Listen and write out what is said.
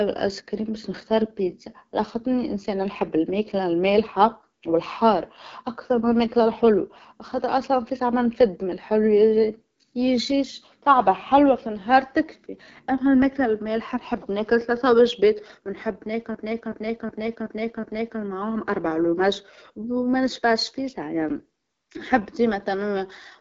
والآيس كريم باش نختار البيتزا، علاخاطرني إنسانه نحب الماكله المالحه والحار أكثر من الماكله الحلوه، علاخاطر أصلا في الساع ما نفد من الحلويات، يجيش كعبه حلوه في النهار تكفي، أما الماكله المالحه نحب ناكل ثلاثه وجبات ونحب ناكل معاهم أربع لمج وما نشبعش في الساع، يعني نحب ديما تنوع